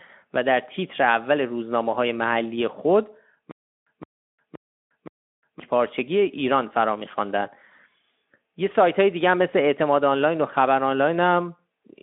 و در تیتر اول روزنامه های محلی خود یکپارچگی ایران فرا میخواندند یه سایت های دیگه هم مثل اعتماد آنلاین و خبر آنلاین هم